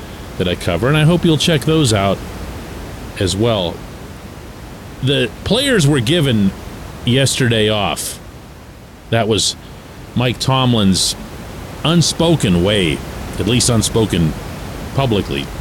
that I cover, and I hope you'll check those out as well. The players were given yesterday off. That was Mike Tomlin's unspoken way, at least unspoken publicly,